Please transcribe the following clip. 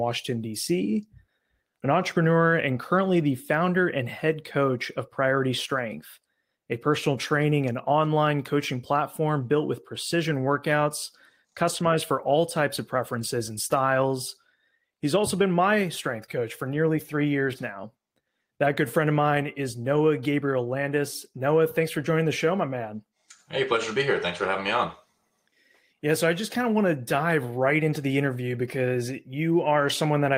Washington D.C., an entrepreneur and currently the founder and head coach of Priority Strength, a personal training and online coaching platform built with precision workouts customized for all types of preferences and styles. He's also been my strength coach for nearly 3 years now. That good friend of mine is Noah Gabriel Landis. Noah, thanks for joining the show, my man. Hey, pleasure to be here. Thanks for having me on. Yeah, so I just kind of want to dive right into the interview because you are someone that I've